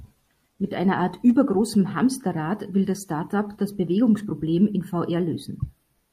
Mit einer Art übergroßem Hamsterrad, will das Startup das Bewegungsproblem in VR lösen.